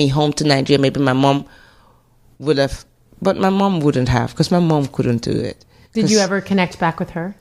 me home to Nigeria, maybe my mom would have. But my mom wouldn't have because my mom couldn't do it. Did you ever connect back with her?